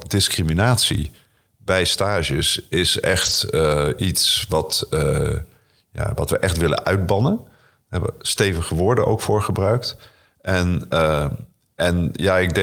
discriminatie bij stages, is echt iets wat, ja, wat we echt willen uitbannen. Daar hebben stevige woorden ook voor gebruikt. En, en ja, ik